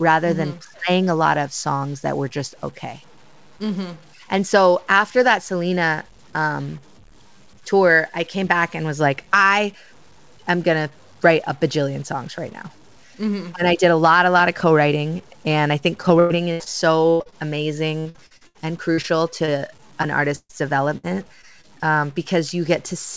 rather mm-hmm. than playing a lot of songs that were just okay. Mm-hmm. And so after that Selena um, tour, I came back and was like, I am going to write a bajillion songs right now. Mm-hmm. And I did a lot, a lot of co writing. And I think co writing is so amazing and crucial to an artist's development um, because you get to